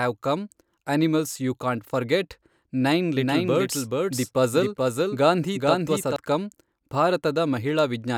have come, animals you can't forget, nine little birds, the puzzle, Gandhi ತತ್ವ ಸತ್ಕಮ್, ಭಾರತದ ಮಹಿಳಾ